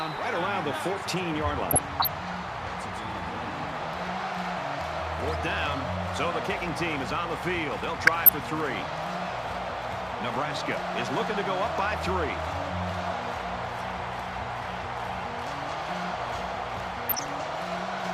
right around the 14-yard line. Fourth down, so the kicking team is on the field. They'll try for three. Nebraska is looking to go up by three.